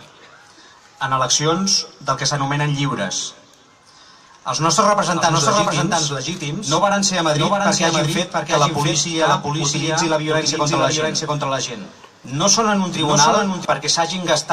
en eleccions del que s'anomenen lliures. Els nostres representants legítims no varen ser a Madrid perquè hagin fet que la policia utilitzi la violència contra la gent. No són en un tribunal perquè s'hagin